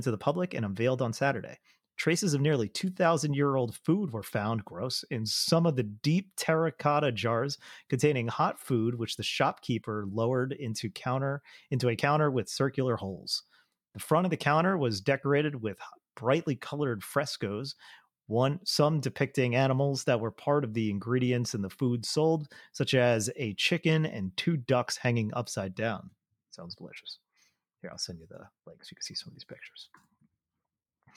to the public and unveiled on Saturday. Traces of nearly 2,000 year old food were found, gross, in some of the deep terracotta jars containing hot food, which the shopkeeper lowered into counter into a counter with circular holes. The front of the counter was decorated with brightly colored frescoes, one, some depicting animals that were part of the ingredients in the food sold, such as a chicken and two ducks hanging upside down. Sounds delicious. Here, I'll send you the link so you can see some of these pictures.